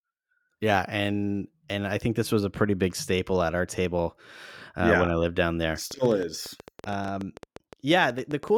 Yeah, and and I think this was a pretty big staple at our table uh, yeah. when I lived down there. Still is. Um, yeah, the, the cool